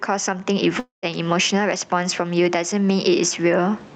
because something evokes an emotional response from you doesn't mean it is real